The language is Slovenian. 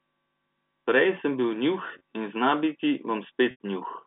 Prej sem bil Njuh in znabiti bom spet Njuh.